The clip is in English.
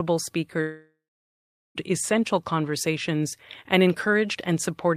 speakers, essential conversations, and encouraged and supported